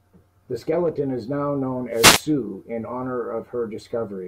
This skeleton is now known as "Sue" in honor of her discovery.